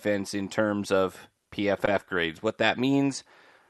defense in terms of PFF grades. What that means,